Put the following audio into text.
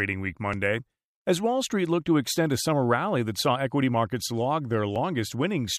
trading week Monday as Wall Street looked to extend a summer rally that saw equity markets log their longest winning